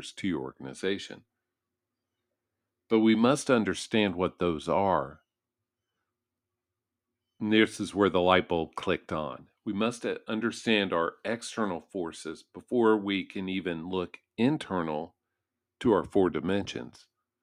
to your organization. But we must understand what those are. And this is where the light bulb clicked on. We must uh, understand our external forces before we can even look internal to our four dimensions.